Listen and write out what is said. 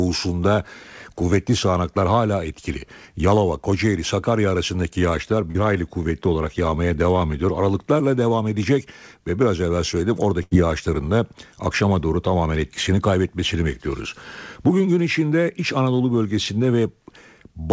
doğusunda kuvvetli sağanaklar hala etkili. Yalova, Kocaeli, Sakarya arasındaki yağışlar bir hayli kuvvetli olarak yağmaya devam ediyor. Aralıklarla devam edecek ve biraz evvel söyledim oradaki yağışların da akşama doğru tamamen etkisini kaybetmesini bekliyoruz. Bugün gün içinde İç Anadolu bölgesinde ve